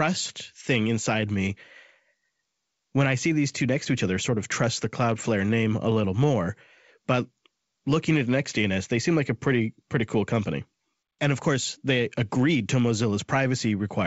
trust thing inside me when I see these two next to each other, sort of trust the Cloudflare name a little more. But looking at NextDNS, they seem like a pretty pretty cool company. And of course, they agreed to Mozilla's privacy